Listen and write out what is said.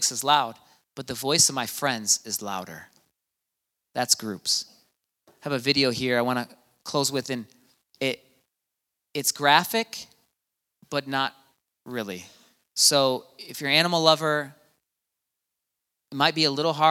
is loud, but the voice of my friends is louder. That's groups. I have a video here I want to close with, and it, it's graphic, but not really. So if you're an animal lover, it might be a little hard,